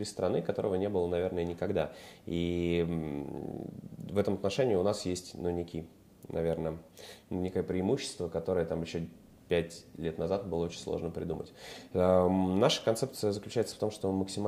страны, которого не было, наверное, никогда. И в этом отношении у нас есть, ну, некий, наверное, некое преимущество, которое там еще пять лет назад было очень сложно придумать. Эм, наша концепция заключается в том, что мы максимально